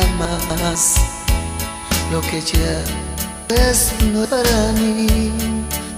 jamás lo que ya no es para mí,